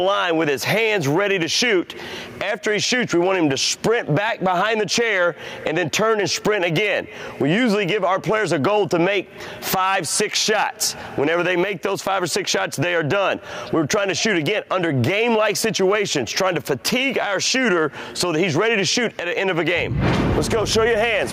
line with his hands ready to shoot. After he shoots, we want him to sprint back behind the chair and then turn and sprint again. We usually give our players a goal to make five, six shots. Whenever they make those five or six shots, they are done. We're trying to shoot again under game-like situations, trying to fatigue our shooter so that he's ready to shoot at the end of a game. Let's go, show your hands,